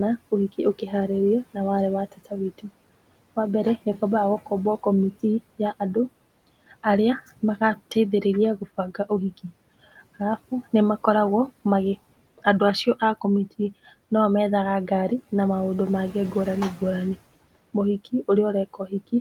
ũhiki ukĩharirio na warĩ wa tata witũ. Wa mbere nĩ kwambaga kũmbwo commitee ya andũ arĩa magateithĩriria gũbanga ũhiki. Arabu, nĩ makoragwo andũ acio a commitee no o methaga ngari na maũndũ mangĩ ngũrani ngurani. Mũhiki ũrĩa ũreka ũhiki